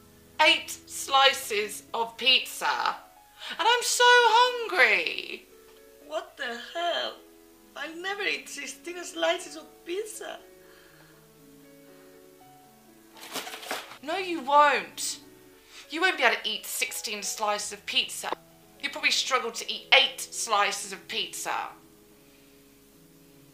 slices of pizza and I'm so hungry. What the hell? I'll never eat 16 slices of pizza. No, you won't. You won't be able to eat 16 slices of pizza. You probably struggle to eat eight slices of pizza.